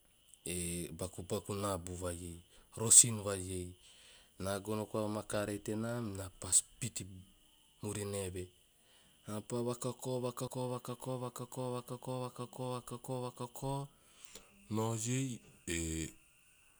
e bakubaku naaba vai ei rosin vai ei na gono koa o makeree tena na paa spiti murina eve. Na paa vakakao vakakao vakakao vakakao vakakao vakakao vakakao vakakao nao ei e